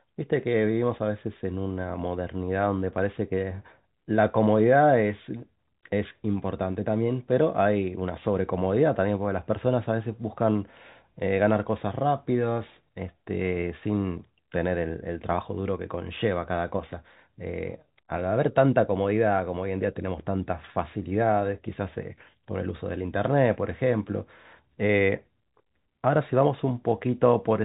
viste que vivimos a veces en una modernidad donde parece que la comodidad es, es importante también, pero hay una sobrecomodidad también, porque las personas a veces buscan eh, ganar cosas rápidas, este, sin tener el, el trabajo duro que conlleva cada cosa. Eh, al haber tanta comodidad, como hoy en día tenemos tantas facilidades, quizás eh, por el uso del internet, por ejemplo. Eh, Ahora si vamos un poquito por